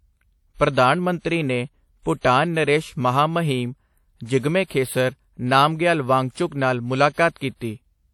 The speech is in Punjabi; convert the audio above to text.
ਪ੍ਰਧਾਨ ਮੰਤਰੀ ਨੇ ਭੂਟਾਨ ਨਰੇਸ਼ ਮਹਾਮਹਿਮ ਜਿਗਮੇ ਖੇਸਰ ਨਾਮਗਯਾਲ ਵਾਂਗਚੁਕ ਨਾਲ ਮੁਲਾਕਾਤ ਕੀਤੀ